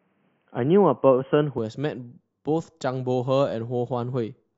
I knew a person who has met both Zhang Bohe and Ho Wan Hui